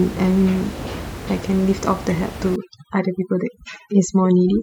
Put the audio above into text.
I mean I can lift off to help to other people that is more needy